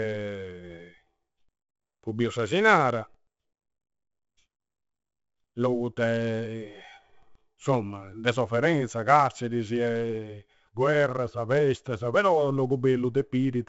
appu biu s'Asinara. Logu de insomma, de sofferenza. Carcerisi e guerrasa, pestasa. Però logu bellu de biri,